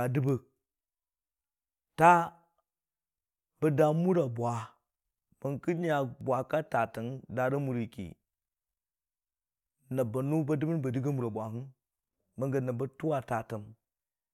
dʊbbəng, taa bə daa mʊra bwa, bəng kə nya bwa ka taatən daara muri ki nəb bə no ba dəmmən ba dɨgi a mura bwahən, bəng gə nəb bə tʊwa taatəm